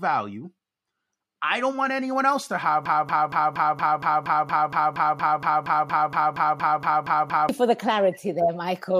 value I don't want anyone else to have you for the clarity there, Michael.